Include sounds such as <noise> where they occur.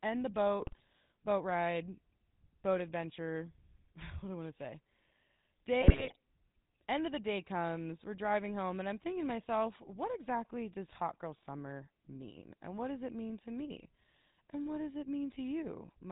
And the boat, boat ride, boat adventure. <laughs> what do I want to say? Day End of the day comes, we're driving home, and I'm thinking to myself, what exactly does hot girl summer mean? And what does it mean to me? And what does it mean to you, my